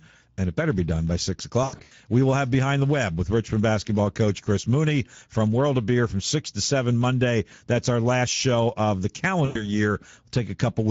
and it better be done by 6 o'clock. We will have Behind the Web with Richmond basketball coach Chris Mooney from World of Beer from 6 to 7 Monday. That's our last show of the calendar year. We'll take a couple